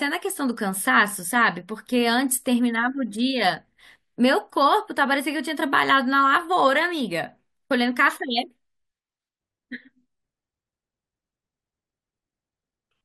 na questão do cansaço, sabe? Porque antes terminava o dia, meu corpo tá parecendo que eu tinha trabalhado na lavoura, amiga, colhendo café